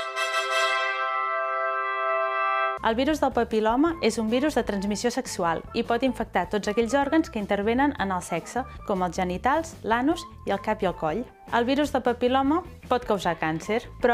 El virus del papiloma és un virus de transmissió sexual i pot infectar tots aquells òrgans que intervenen en el sexe, com els genitals, l'anus i el cap i el coll. El virus del papiloma pot causar càncer, però